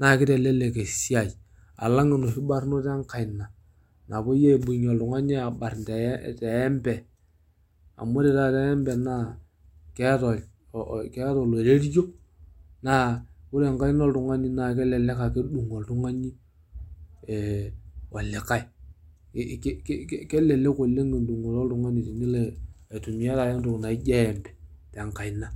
naa kitelelek esiai alang enoshi barnoto enkaina napuoi aibung oltungani abarn te eembe . amu ore taata eembe naa keeta oloirerio naa ore enkaina oltungani naa kelelek ake edung oltungani ee olikae. ki ki ki kelelek oleng edungoto oltungani tenilo aitumia taata entoki naijo eembe tenkaina.